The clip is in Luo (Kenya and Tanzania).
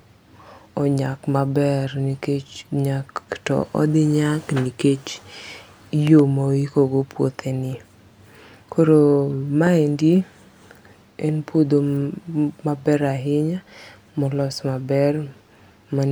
onyak maber nikech nyak to odhi nyak nikech yo mohiko go puothe ni. Koro ma endi en puodho maber ahinya molos maber